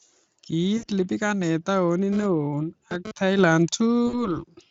Kiit lipikaneet taoniit neoo ak thailand tugul